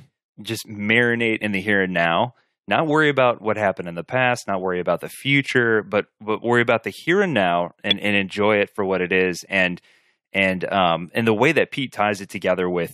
just marinate in the here and now, not worry about what happened in the past, not worry about the future, but but worry about the here and now and and enjoy it for what it is and and um and the way that Pete ties it together with